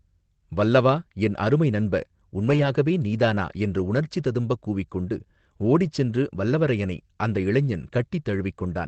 வல்லவா என் அருமை நண்ப உண்மையாகவே நீதானா என்று உணர்ச்சி ததும்பக் கூவிக்கொண்டு ஓடிச் சென்று வல்லவரையனை அந்த இளைஞன் கட்டித் தழுவிக் கொண்டான்.